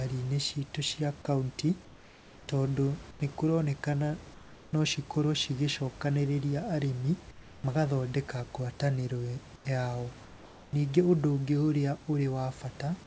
ciitũ cia kaũntĩ, tondũ nĩkũronekana no cikorwo cigĩcokanĩrĩria arĩmi magathondeka ngwatanĩro yao. Ningĩ ũndũ ũngĩ ũrĩa ũrĩ wa bata,